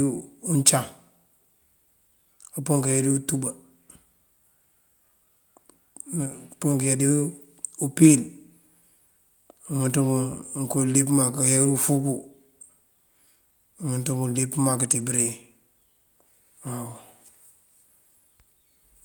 uncaŋ, këpën kayá dí untúpa, këpën kayá dí umpil ngëmënţ ngun ngonko líp mak, kayá dí ufúkú ngëmënţ ngun líp mak ţí bëreŋ waw.